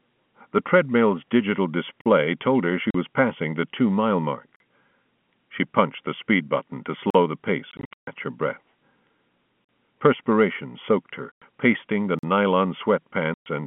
The treadmill's digital display told her she was passing the two mile mark. She punched the speed button to slow the pace and catch her breath. Perspiration soaked her, pasting the nylon sweatpants and